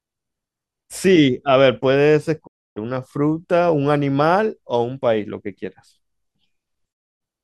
Sí, a ver, puedes escoger una fruta, un animal o un país, lo que quieras.